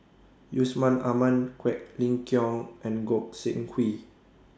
Yusman Aman Quek Ling Kiong and Goi Seng Hui